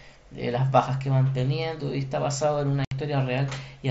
eh, las bajas que van teniendo, y está basado en una historia real. Y al